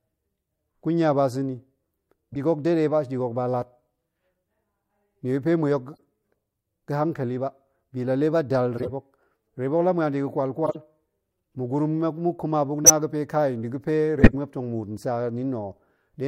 kunya ba sa̱ ni, ɗik hok de ɗe ba, ɗik hok ba lat, nnie ga̱pe mui hok ga̱ hankali ba, bi la lee ba dal reep hok, reep hok la muan dega̱ kwalkwal, ma̱gurum muk kuma buk na ga̱pe kai nda̱ ga̱pe reep muop tong muut ntsa ni nna̱ ho, nɗe